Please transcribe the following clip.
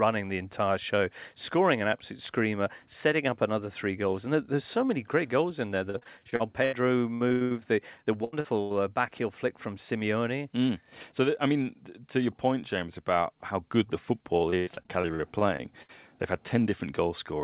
running the entire show, scoring an absolute screamer, setting up another three goals. And there, there's so many great goals in there. The João Pedro move, the, the wonderful uh, backheel flick from Simeone. Mm. So, I mean, to your point, James, about how good the football is that Cagliari are playing, They've had 10 different goal